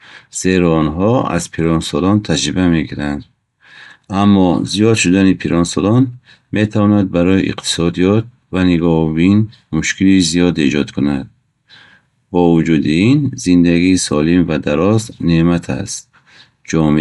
зеро онҳо аз пиронсолон таҷриба мегиранд. Аммо зиёд шудани пиронсолон метавонад барои иқтисодиёт ва нигоҳубин мушкилии зиёд эҷод кунад. Бо вуҷуди ин, зиндагии солим ва дароз неъмат аст. Ҷомеа